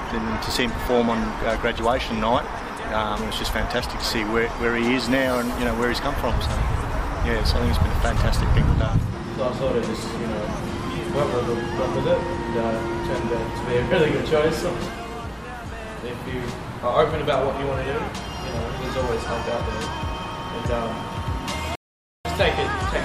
then to see him perform on uh, graduation night, um, it was just fantastic to see where, where he is now and you know where he's come from. So yeah, so I think it's been a fantastic thing to done. So I sort of just you know it, went with it and uh, turned out to be a really good choice. So if you are open about what you want to do, you know there's always help out there. And, um, just take it, take